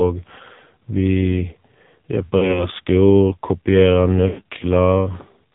vi reparerer sko, kopierer nøkler,